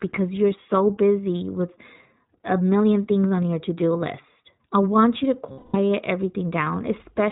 because you're so busy with a million things on your to do list? I want you to quiet everything down, especially